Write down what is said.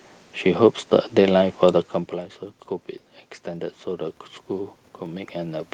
she hopes the deadline for the compliance could be extended so the school could make an